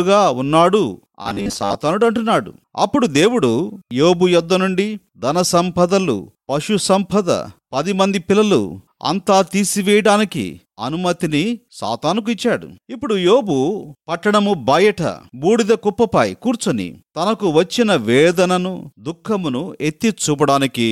ఉన్నాడు అని సాతానుడు అంటున్నాడు అప్పుడు దేవుడు యోబు యొద్ద నుండి ధన సంపదలు పశు సంపద పది మంది పిల్లలు అంతా తీసివేయడానికి అనుమతిని సాతానుకు ఇచ్చాడు ఇప్పుడు యోబు పట్టణము బయట బూడిద కుప్పపై కూర్చొని తనకు వచ్చిన వేదనను దుఃఖమును ఎత్తి చూపడానికి